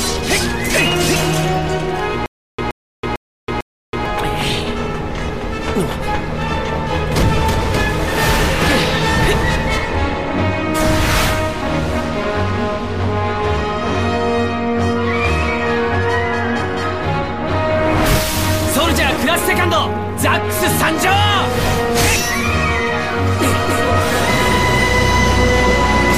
セカンドザックス参上